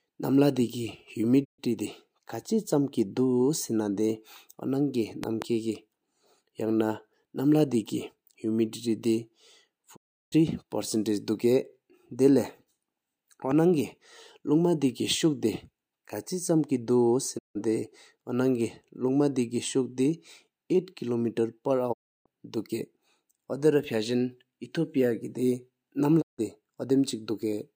པ་མ་ལྕི་འགྲེམས་བྱའི། ཨ་ར་གསི་དཀ་བཀད་ ཨིཊརི་གསི་ཨི་ཀི་ཨིབས་བར་དྲོས་རས་ཧཱི་དགེ་ནམ་ཧ་འད་ཀས་དལ་ང།